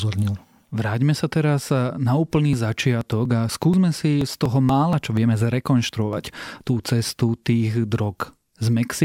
upozornil. Vráťme sa teraz na úplný začiatok a skúsme si z toho mála, čo vieme zrekonštruovať, tú cestu tých drog z Mexika